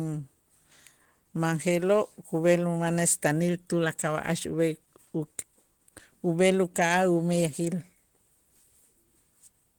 man je'lo' kub'el umanes taanil tulakal b'a'ax ub'el uka'aj umeyajil.